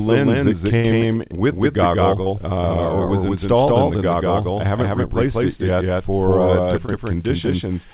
the lens that came with the goggle uh, or was installed in the goggle. I haven't replaced it yet for uh, different conditions,